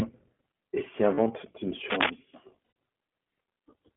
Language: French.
et s’y inventent une survie.